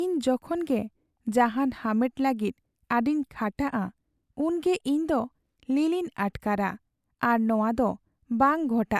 ᱤᱧ ᱡᱚᱠᱷᱚᱱ ᱜᱮ ᱡᱟᱦᱟᱱ ᱦᱟᱢᱮᱴ ᱞᱟᱹᱜᱤᱫ ᱟᱹᱰᱤᱧ ᱠᱷᱟᱴᱟᱜᱼᱟ ᱩᱱᱜᱮ ᱤᱧ ᱫᱚ ᱞᱤᱞᱤᱧ ᱟᱴᱠᱟᱨᱟ, ᱟᱨ ᱱᱚᱶᱟ ᱫᱚ ᱵᱟᱝ ᱜᱷᱚᱴᱟᱜᱼᱟ